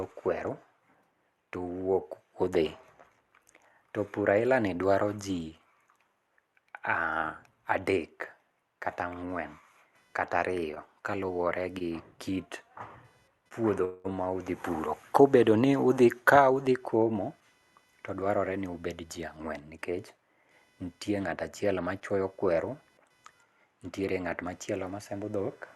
kweru to uwuok udhi. To pur aila ni dwaro jii adek kata ang'wen kata ariyo kaluore gi kit puodho ma udhi puro. Kobedo ni udhi, ka udhi komo to dwarore ni ubed jii ang'wen nikech nitie ng'at achiel machuoyo kweru, nitiere ng'at machielo masembo dhok,